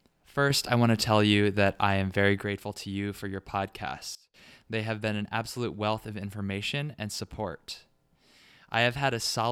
First, I want to tell you that I am very grateful to you for your podcasts. They have been an absolute wealth of information and support. I have had a solid